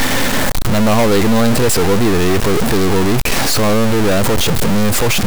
Men jeg hadde ikke noe interesse å gå videre i på pedagogikk, så ville jeg fortsette med forskning.